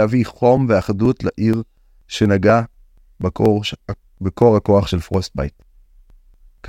להביא חום ואחדות לעיר שנגע בקור, בקור הכוח של פרוסטבייט.